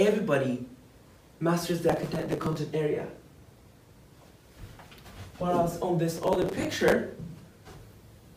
everybody masters the, the content area. Whereas on this other picture,